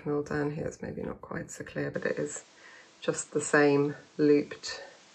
down here it's maybe not quite so clear but it is just the same looped